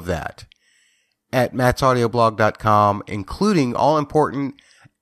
that at mattsaudioblog.com, including all important